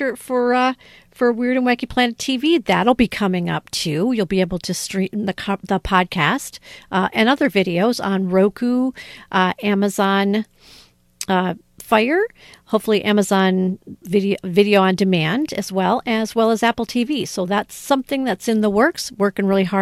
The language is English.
for uh, for Weird and Wacky Planet TV. That'll be coming up too. You'll be able to stream the the podcast uh, and other videos on Roku, uh, Amazon uh, Fire, hopefully Amazon video video on demand as well as well as Apple TV. So that's something that's in the works. Working really hard